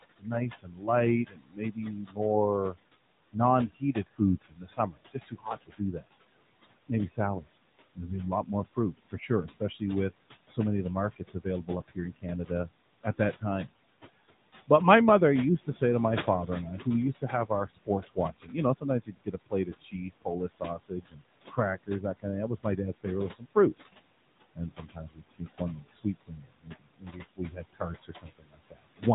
nice and light and maybe more non-heated foods in the summer. Just too hot to do that. Maybe salads, maybe a lot more fruit for sure, especially with so many of the markets available up here in Canada at that time. But my mother used to say to my father and I, who used to have our sports watching, you know, sometimes you'd get a plate of cheese, Polish sausage, and crackers, that kind of. That was my dad's favorite with some fruit and sometimes we'd sneak one little sweet thing in. Maybe maybe if we had tarts or something like that. One.